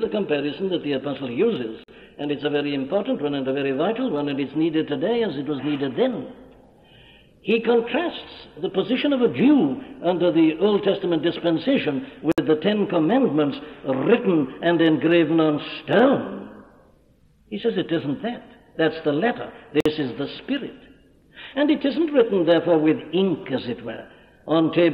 the comparison that the apostle uses, and it's a very important one and a very vital one, and it's needed today as it was needed then. He contrasts the position of a Jew under the Old Testament dispensation with the Ten Commandments written and engraven on stone. He says it isn't that. That's the letter. This is the spirit. And it isn't written, therefore, with ink, as it were, on